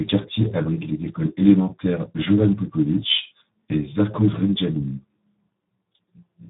quartier abrite les écoles élémentaires Jovan Popović et Žarko Zrenjanin.